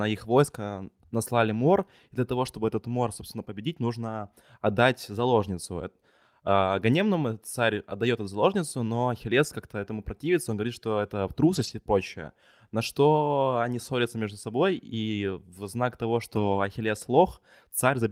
их войско наслали мор, и для того, чтобы этот мор, собственно, победить, нужно отдать заложницу. А, Ганемному царь отдает эту заложницу, но Ахиллес как-то этому противится, он говорит, что это трусость и прочее. На что они ссорятся между собой, и в знак того, что Ахиллес лох, царь